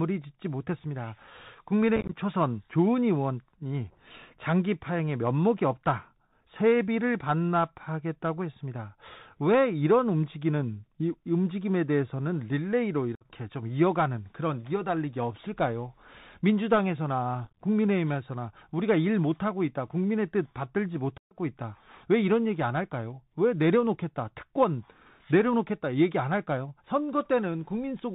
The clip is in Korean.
짓지 못했습니다. 국민의힘 초선 조은희 의원이 장기 파행에 면목이 없다. 세비를 반납하겠다고 했습니다. 왜 이런 움직이는 이 움직임에 대해서는 릴레이로 이렇게 좀 이어가는 그런 이어달리기 없을까요? 민주당에서나 국민의힘에서나 우리가 일 못하고 있다. 국민의 뜻 받들지 못하고 있다. 왜 이런 얘기 안 할까요? 왜 내려놓겠다. 특권 내려놓겠다 얘기 안 할까요? 선거 때는 국민 속으로